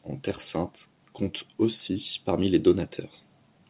en Terre Sainte comptent aussi parmi les donateurs.